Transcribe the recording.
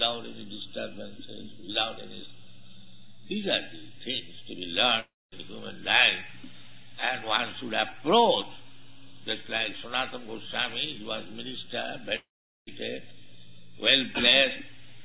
without any disturbances, without any... These are the things to be learned human life and one should approach just like Sanatana Goswami, he was minister, very educated, well placed,